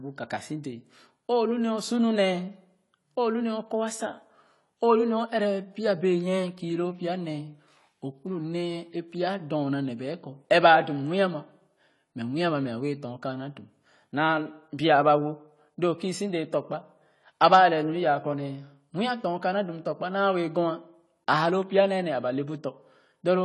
si dɛɛ o lu nee o su nu nee o lu nee a kɔ asa o lu nee o ɛrɛ pie bɛnyié kiè loo pya nee o kpuru nee a pya dorna nee bɛ kɔ ɛp baa dum mii a ma mɛ mii ana mɛ a wɛɛ tɔn kaana dum naa lu bia a ba wo doo o kuusu dɛɛ tɔ̃kpa a ba a lɛ nu ya kɔmee muui tɔn kaana dum tɔ̃ kpa wɛɛ kwua ãã le pya nee ne aba lɛ bu tɔ̃ dɔ loo